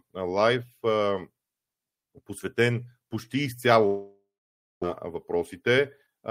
лайв, а, посветен почти изцяло въпросите,